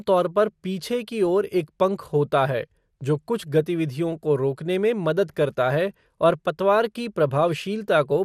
आमतौर पर पीछे की ओर एक पंख होता है, जो कुछ गतिविधियों को रोकने में मदद करता है और पतवार की प्रभावशीलता को